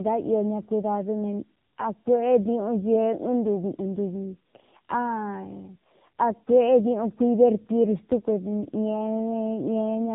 ña kudadú ne a kueꞌé diuꞌun ñee ɨɨn ntuvi ɨɨn ntuvi akueꞌe diuꞌun kuii vertir stúku ññaé